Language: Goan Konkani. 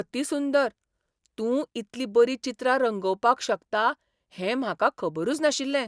अती सुंदर! तूं इतली बरी चित्रां रंगोवपाक शकता हें म्हाका खबरूच नाशिल्लें!